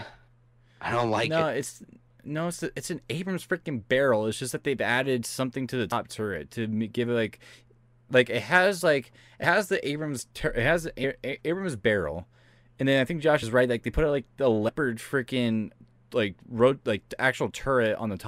I don't like no, it. No, it's no, it's a, it's an Abrams freaking barrel. It's just that they've added something to the top turret to give it like like it has like it has the Abrams tur- it has a- a- Abrams barrel, and then I think Josh is right. Like they put it like the leopard freaking like road like actual turret on the